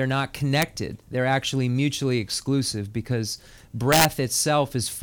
not connected. They're actually mutually exclusive because breath itself is